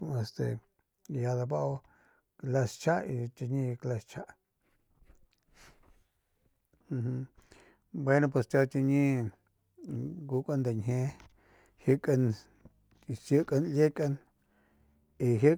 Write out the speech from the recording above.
este ya dabau cle xtchja y chiñi cle xchja bueno pues chiñi kiau ngukan nda ñjie jikan xkikan liekan jikan